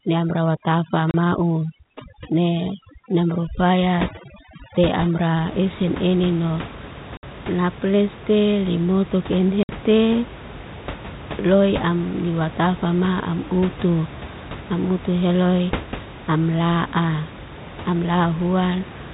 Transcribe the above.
Ne amra watafa maun, ne namrufayat te amra esen enen no. Lap leste lemotok en hete. Loy am ni watafama am utu. Am utu heloy, am la'a. Am la hual,